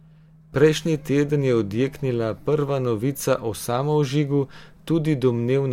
Prejšnji teden je odjeknila prva novica o samovžigu tudi domnevno